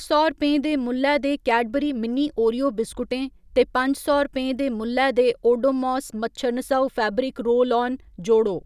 सौ रपें दे मुल्लै दे कैडबरी मिनी ओरियो बिस्कुटें ते पंज सौ रपेंऽ दे मुल्लै दे ओडोमोस मच्छर नसाऊ फैब्रिक रोल आन जोड़ो।